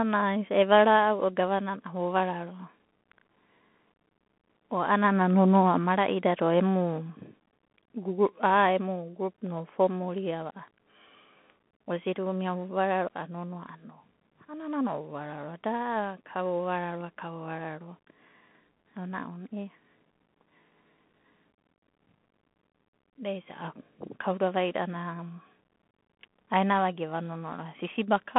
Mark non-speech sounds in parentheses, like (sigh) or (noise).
eva ra'au o gavanana vovararoa, o a'ana nonoa mara'idada o emu (hesitation) grupna ufomuriava a'ana osidi vumia vuvararoa a'ana nonoa a'ana inoko a'ananano vuvararoa. Da ka vovararoa, ka vova raroa ana ounanai ia daisa'aku kaud vaida a'ana aenava geva nonoa ro'ava sisibakao